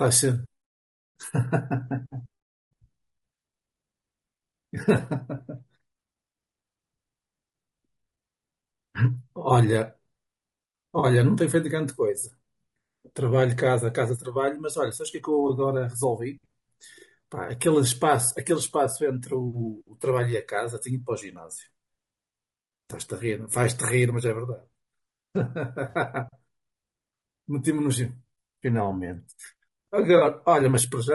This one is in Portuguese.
Está cedo. Olha, olha, não tenho feito grande coisa. Trabalho, casa, casa, trabalho, mas olha, sabes o que é que eu agora resolvi? Pá, aquele espaço, aquele espaço entre o, o trabalho e a casa, tenho ido para o ginásio. Estás-te a rir, vais-te rir, mas é verdade. Meti-me no ginásio. Finalmente. Agora, olha, mas para já,